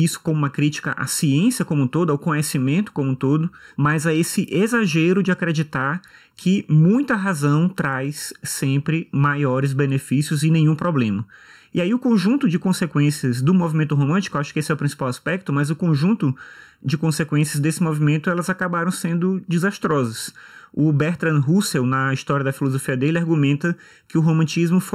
isso como uma crítica à ciência como um todo, ao conhecimento como um todo, mas a esse exagero de acreditar que muita razão traz sempre maiores benefícios e nenhum problema. E aí o conjunto de consequências do movimento romântico, acho que esse é o principal aspecto, mas o conjunto de consequências desse movimento, elas acabaram sendo desastrosas. O Bertrand Russell, na história da filosofia dele, argumenta que o romantismo foi